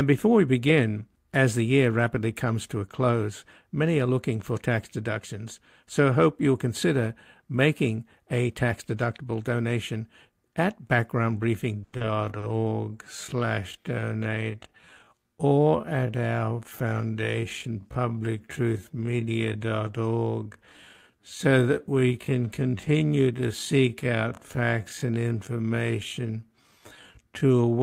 before we begin, as the year rapidly comes to a close, many are looking for tax deductions, so I hope you'll consider making a tax deductible donation at backgroundbriefing.org/donate or at our foundation publictruthmedia.org so that we can continue to seek out facts and information to awaken